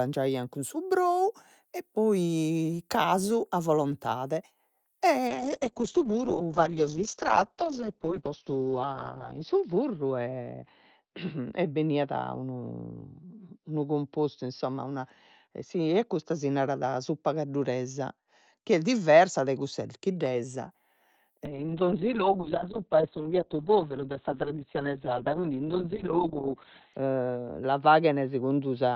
bangiaian cun su brou e poi casu a volontade e e custu puru faghio sos istratos e poi postu a in su furru, e e beniat unu unu cumpostu insomma, una e custa si narat suppa cadduresa, chi est diversa dai cussa 'elchiddesa e in donzi logu sa suppa est unu piattu poveru de sa tradizione sarda, quindi in donzi logu, e la faghen segundu